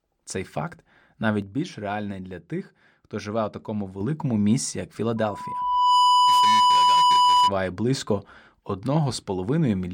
Цей факт навіть більш реальний для тих, хто живе у такому великому місці, як Філадельфія. У самій Філадельфії проживає близько одного з половиною